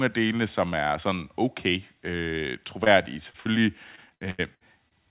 af delene, som er sådan okay øh, troværdige. Selvfølgelig, øh,